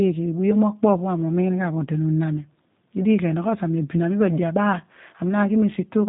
keghe ebiyom mo okpo bho, ode noniin ami idighi gha enogho zami abinan ibho adio abaal ezo bho ami ughi mituugha